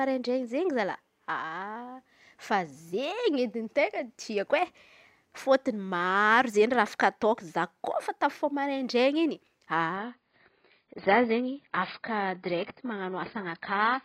maraindrainy izen̈y zalahy. Fa in̈y edy ten̈a tiako e fôtony maro izen̈y raha afaka atôko za kô efa tafafoha maraindrainy. Za izen̈y afaky direkty manan̈o asanakà